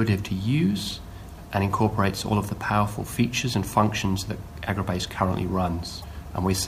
to use and incorporates all of the powerful features and functions that AgroBase currently runs. And we